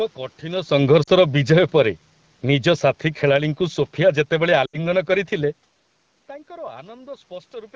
କଠିନ ସଂଘର୍ଷର ବିଜୟ ପରେ ନିଜ ସାଥୀ ଖେଳାଳିଙ୍କୁ ସୋଫିଆ ଯେତେବେଳେ ଆଲିଙ୍ଗନ କରିଥିଲେ ତାଙ୍କର ଆନନ୍ଦ ସ୍ପଷ୍ଟରୂପେ